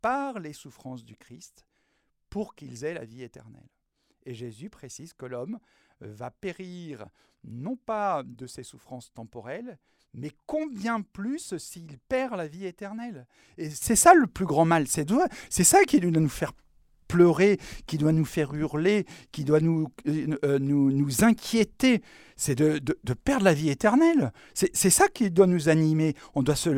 par les souffrances du Christ pour qu'ils aient la vie éternelle. Et Jésus précise que l'homme va périr non pas de ses souffrances temporelles, mais combien plus s'il perd la vie éternelle. Et c'est ça le plus grand mal, c'est ça qui doit nous faire pleurer, qui doit nous faire hurler, qui doit nous, euh, euh, nous, inquiéter, c'est de, perdre la vie éternelle. C'est ça qui doit nous animer. On doit se